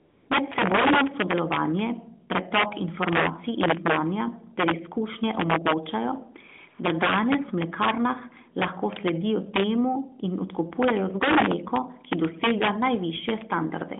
Medsebojno sodelovanje, pretok informacij in znanja ter izkušnje omogočajo, da danes v mlekarnah lahko sledijo temu in odkupujejo zgolj mleko, ki dosega najvišje standarde.